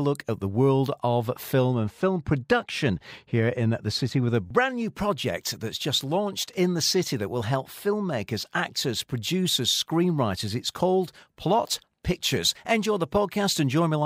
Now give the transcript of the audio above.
look at the world of film and film production here in the city with a brand new project that's just launched in the city that will help filmmakers, actors, producers, screenwriters. It's called Plot pictures. Enjoy the podcast and join me